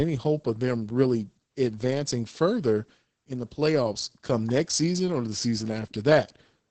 any hope of them really advancing further in the playoffs come next season or the season after that.